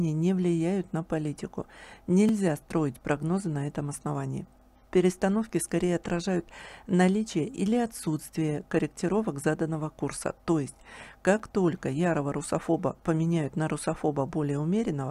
не влияют на политику. Нельзя строить прогнозы на этом основании перестановки скорее отражают наличие или отсутствие корректировок заданного курса. То есть, как только ярого русофоба поменяют на русофоба более умеренного,